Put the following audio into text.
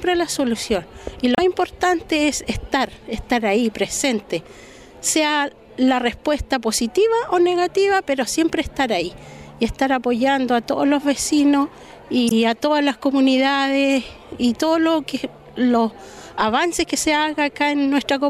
la solución. Y lo más importante es estar, estar ahí presente, sea la respuesta positiva o negativa, pero siempre estar ahí y estar apoyando a todos los vecinos y a todas las comunidades y todo lo que los avances que se haga acá en nuestra